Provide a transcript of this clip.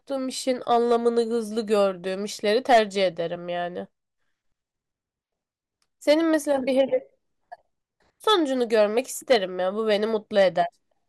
yaptığım işin anlamını hızlı gördüğüm işleri tercih ederim yani. Senin mesela bir hedef sonucunu görmek isterim ya bu beni mutlu eder.